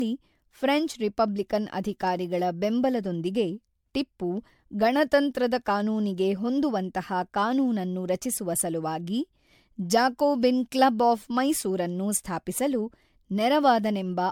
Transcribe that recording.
French republican ಅಧಿಕಾರಿಗಳ ಬೆಂಬಲದೊಂದಿಗೆ ಟಿಪ್ಪು, ಗಣತಂತ್ರದ ಕಾನೂನಿಗೆ ಹೊಂದುವಂತಹ ಕಾನೂನನ್ನು ರಚಿಸುವ ಸಲುವಾಗಿ, ಜಾಕೋಬಿನ್ ಕ್ಲಬ್ ಆಫ್ ಮೈಸೂರನ್ನು ಸ್ಥಾಪಿಸಲು ನೆರವಾದನೆಂಬ